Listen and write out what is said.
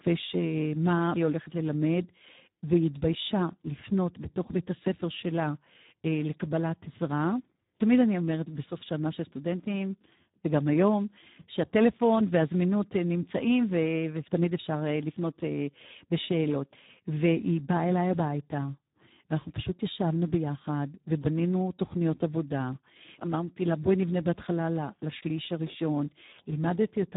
בחופש אה, מה היא הולכת ללמד, והיא התביישה לפנות בתוך בית הספר שלה אה, לקבלת עזרה. תמיד אני אומרת בסוף שנה סטודנטים, וגם היום, שהטלפון והזמינות אה, נמצאים, ו- ותמיד אפשר אה, לפנות אה, בשאלות. והיא באה אליי הביתה, ואנחנו פשוט ישבנו ביחד, ובנינו תוכניות עבודה. אמרתי לה, בואי נבנה בהתחלה לשליש הראשון. לימדתי אותה